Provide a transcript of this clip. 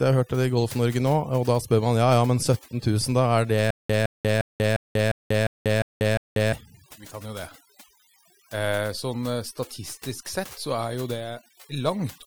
jeg hørte det i Golf-Norge nå. Og da spør man ja ja, men 17 000, da er det vi. Vi kan jo det. Eh, sånn eh, statistisk sett så er jo det langt